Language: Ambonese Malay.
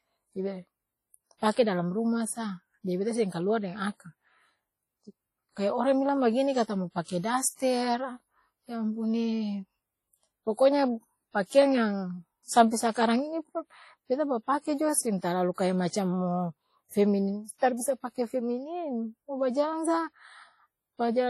jadi be pake dalam ruma sa, jadi beta seng kaluar deng akang, kaya orang bilang bagini kata mo pake daster, ya ampun'eee poko nya pakeang yang sampe sakarang ini pun, beta bapake jua seng talalu kaya macam mo feminim, tar bisa pake feminim, mo bajalang sa pa